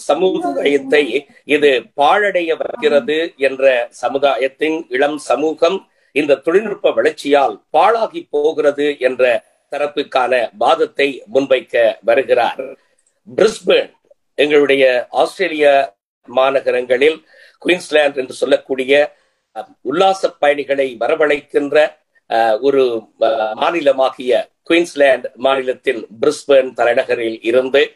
சமுதாயத்தை இது பாழடைய வைக்கிறது என்ற சமுதாயத்தின் இளம் சமூகம் இந்த தொழில்நுட்ப வளர்ச்சியால் பாழாகி போகிறது என்ற தரப்புக்கான வாதத்தை முன்வைக்க வருகிறார் பிரிஸ்பேன் எங்களுடைய ஆஸ்திரேலிய மாநகரங்களில் குயின்ஸ்லாந்து என்று சொல்லக்கூடிய உல்லாச பயணிகளை வரவழைக்கின்ற ஒரு மாநிலமாகிய குயின்ஸ்லாந்து மாநிலத்தின் பிரிஸ்பர்ன் தலைநகரில் இருந்து